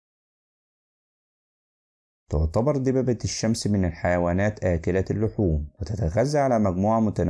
تعتبر دببة الشمس من الحيوانات آكلة اللحوم وتتغذى على مجموعة